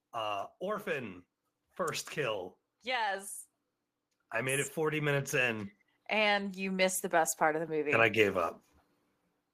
Uh, Orphan, first kill. Yes. I made it 40 minutes in. And you missed the best part of the movie. And I gave up